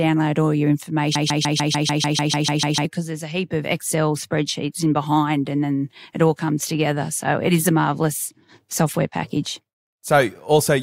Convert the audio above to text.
download all your information, because there's a heap of Excel spreadsheets in behind and then it all comes together. So it is a marvelous software package. So also you